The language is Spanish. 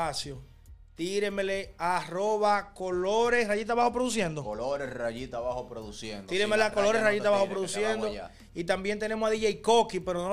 espacio, tíremele arroba colores rayita abajo produciendo. Colores rayita abajo produciendo. Tíremela a colores rayita abajo produciendo. Y también tenemos a DJ Coqui, pero no